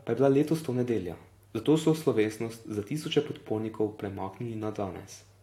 pa je bila letos to nedelja, zato so slovesnost za tisoče podpornikov premaknili na danes.